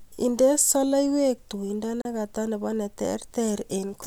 Indenee soloiwet tuindo nekata nebo netertere eng